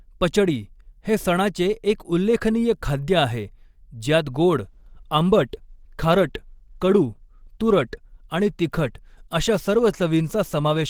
पचडी हे सणाचे एक उल्लेखनीय खाद्य आहे ज्यात गोड, आंबट, खारट, कडू, तुरट आणि तिखट अशा सर्व चवींचा समावेश